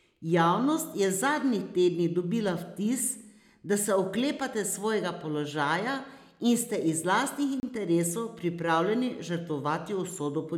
Javnost je v zadnjih tednih dobila vtis, da se oklepate svojega položaja in ste iz lastnih interesov pripravljeni žrtvovati usodo